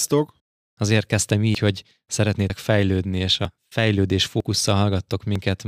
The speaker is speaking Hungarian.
sziasztok! Azért kezdtem így, hogy szeretnétek fejlődni, és a fejlődés fókusszal hallgattok minket,